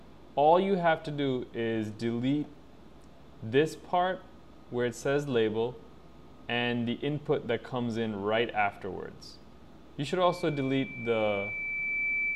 All you have to do is delete this part where it says label and the input that comes in right afterwards. You should also delete the